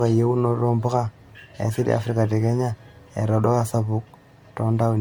eyiunoto oo mpuka e asili e Afrika te Kenya eeta olduka sapuk too ntaoni.